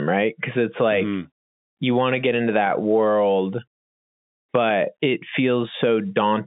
right? Because it's like mm. you want to get into that world but it feels so daunting.